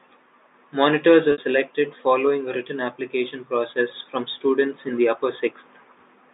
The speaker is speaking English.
Monitors are selected, following a written application process, from students in the Upper Sixth.